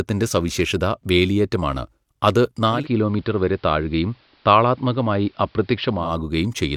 സവിശേഷത വേലിയേറ്റമാണ്, അത് നാല് കിലോമീറ്റർ വരെ താഴുകയും താളാത്മകമായി അപ്രത്യക്ഷമാകുകയും ചെയ്യുന്നു.